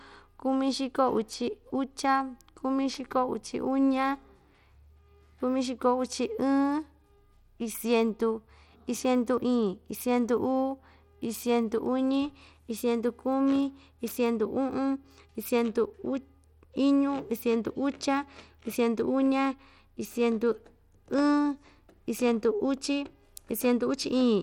kumixiko uchi ucha, kumixiko uchi uña, kumixiko uchi ɨɨn, iin cientu, iin cientu iin, iin cientu uu, iin cientu uñi, iin cientu kumi, iin cientu uꞌun, iin cientu uch. iñu, iin cientu ucha, iin cientu uña, iin cientu ɨɨn, iin cientu uchi, iin cientu uchi iin,